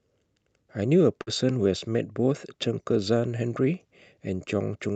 I knew A Person Who has Met Both Chen Kezhan Henri and Cheong Choong